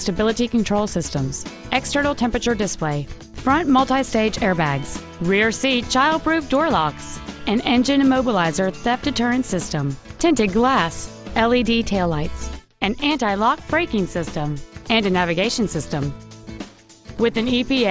stability control systems, external temperature display, front multi-stage airbags, rear seat child-proof door locks, an engine immobilizer theft deterrent system, tinted glass, LED taillights, an anti-lock braking system, and a navigation system. With an EPA